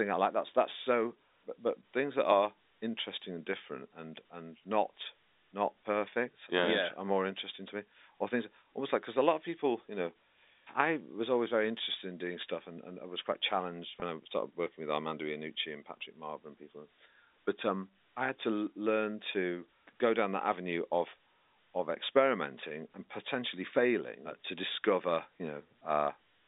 thing I like. That's that's so. But, but things that are interesting and different and and not not perfect yeah. yeah. are more interesting to me. Or things almost like because a lot of people, you know, I was always very interested in doing stuff and, and I was quite challenged when I started working with Armando Iannucci and Patrick Marber and people. But um, I had to learn to go down that avenue of of experimenting and potentially failing to discover, you know, uh,